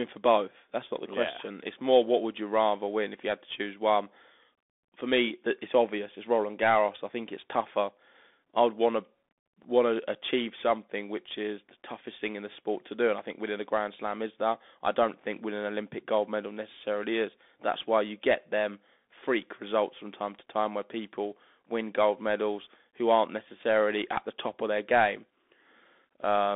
for both. That's not the question. Yeah. It's more what would you rather win if you had to choose one. For me, it's obvious. It's Roland Garros. I think it's tougher. I would want to want to achieve something which is the toughest thing in the sport to do. And I think winning a Grand Slam is that. I don't think winning an Olympic gold medal necessarily is. That's why you get them freak results from time to time where people win gold medals who aren't necessarily at the top of their game. Um,